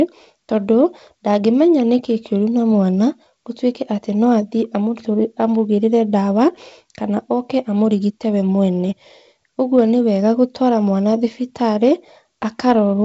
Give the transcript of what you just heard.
tondũ ndangĩmenya nikĩĩ kĩũru na mwana gũtuike atĩ no athiĩ amũgĩrĩre ndawa kana ooke amũrigite we mwene. Ũguo nĩwega gũtwara mwana thibitarĩ akarorwo